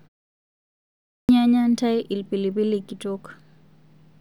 Inyanya ntae lpilipili kitok